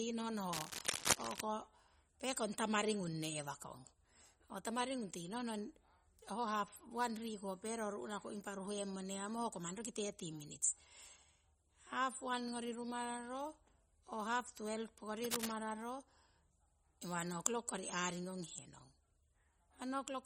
Tiinohno hopekong tanian gung newakong ho half one riku ruhengmo newakong hoko manni roki thirty minits. Onegori rumararo hap twelve kori nimararo one oçlock kori angungkong one oçlock